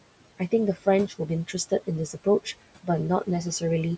I think the French will be interested in this approach but not necessarily